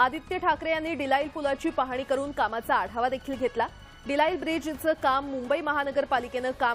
आदित्य ठाकरे यांनी डिलाईल पुलाची पाहणी करून कामाचा आढावा देखील घेतला डिलाईल ब्रिजचं काम मुंबई महानगरपालिकेनं काम